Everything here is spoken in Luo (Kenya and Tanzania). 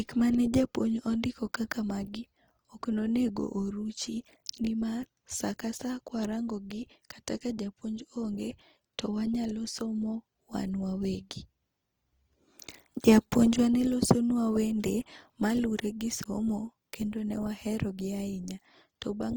mane japuonj ondiko kaka magi, ok nonego oruchi nimar sakasa kwarangogi, kata ka japuonj onge, to wanyalo somo wan wawegi. Japuonjwa ne losonwa wende maluwre gi somo, kendo ne wahero gi ahinya. To bang'